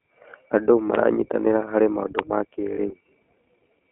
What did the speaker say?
Andũ maranyitanĩra harĩ maũndũ ma kĩrĩu.